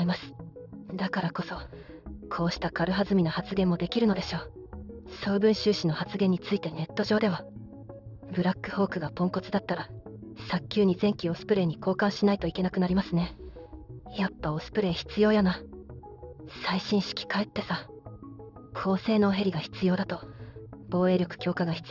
いますだからこそこうした軽はずみな発言もできるのでしょう総文集誌の発言についてネット上ではブラックホークがポンコツだったら早急に前期オスプレイに交換しないといけなくなりますねやっぱオスプレイ必要やな最新式帰ってさ高性能ヘリが必要だと防衛力強化が必